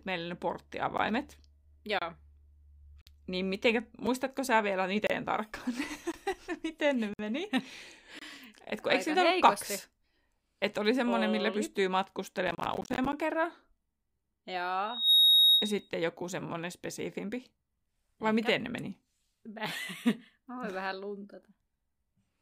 meille ne porttiavaimet. Joo. Niin miten, muistatko sä vielä niiden tarkkaan, miten ne meni? Et kun, eikö ollut kaksi? Et oli semmoinen, millä pystyy matkustelemaan useamman kerran. Joo. Ja sitten joku semmoinen spesifimpi. Vai Eikä. miten ne meni? Mä voin vähän luntata.